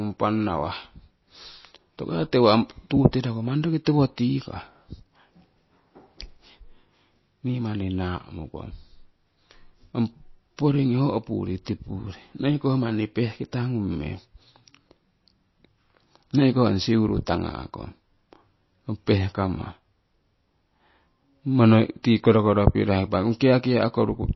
ramunpan ngawha. Toku ha tuu tiraku manni rokii tiwo tikah? Nii manni naamukong ong poringii oh opuri tipurii noikoh manni pehkitangung meng, noi koh ong siurugnung tanga'kong ong pehkomah, tii korokoro pirohaku ong kiakia' koruku